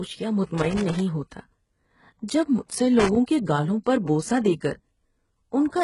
خوش یا مطمئن نہیں ہوتا جب مجھ سے لوگوں کے گالوں پر بوسہ دے کر ان کا